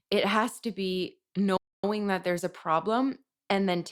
It has to be knowing that there's a problem and then